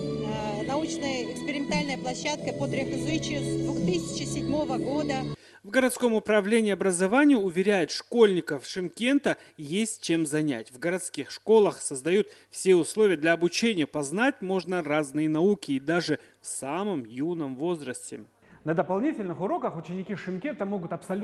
э, научной экспериментальной площадкой по трехязычию с 2007 года. В городском управлении образования уверяют школьников Шимкента есть чем занять. В городских школах создают все условия для обучения. Познать можно разные науки и даже в самом юном возрасте. На дополнительных уроках ученики Шимкета могут абсолютно